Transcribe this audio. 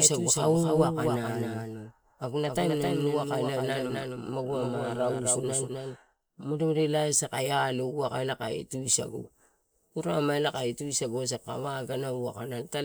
namani waka elae nalo maguna ma rausu tusogu, turarema kae tusagu itala